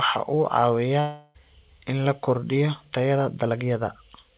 waxa uu caawiyaa in la kordhiyo tayada dalagyada.